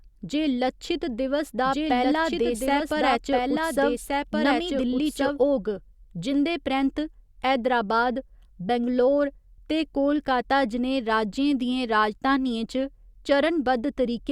जे 'लच्छित दिवस' दा पैह्‌ला देसै भरै च उत्सव नमीं दिल्ली च होग, जिं'दे परैंत्त हैदराबाद, बैंगलोर ते कोलकाता जनेहे राज्यें दियें राजधानियें च चरणबद्ध तरीके